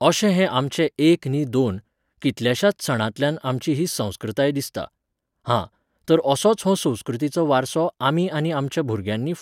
अशे हे आमचे एक न्ही, दोन, कितल्याशाच सणांतल्यान आमची ही संस्कृताय दिसता. हां, तर असोच हो संस्कृतीचो वारसो आमी आनी आमच्या भुरग्यांनी